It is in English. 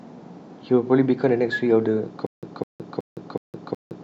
he will probably become the next C E O of the company